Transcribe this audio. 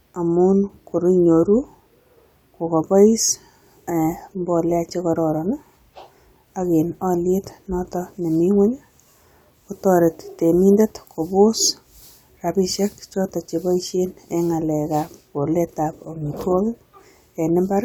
Amun kor inyoru, kokobois mbolea chekororon, ak en olyet nemi ng'weny. Kotoreti temindet kobos rapisiek chotok cheiboisien en ng'alek ab kolet ab omitwogik en imbar,